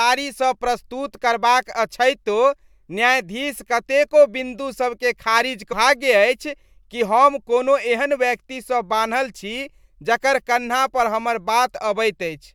ईमानदारीसँ प्रस्तुत करबाक अछैतो, न्यायाधीश कतेको बिंदुसभकेँ खारिज दुर्भाग्य अछि कि हम कोनो एहन व्यक्तिसँ बान्हल छी जकर कन्हा पर हमर बात अबैत अछि।